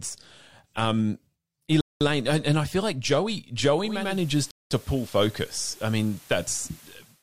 Um, Elaine, and, and I feel like Joey. Joey manages to pull focus. I mean, that's uh,